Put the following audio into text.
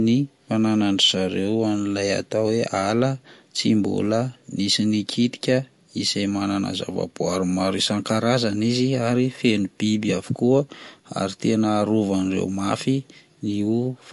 ny fananan-ndry zareo an'ilay atao hoe ala tsy mbola nisy nikitika izay manana zava-boary maro isan-karazany ary feno biby avokoa, ary tena arovan-ndreo mafy io